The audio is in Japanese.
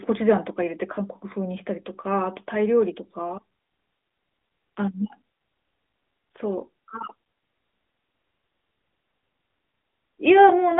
コチュジャンとか入れて韓国風にしたりとか、あとタイ料理とか、あの、そう。あいや、もう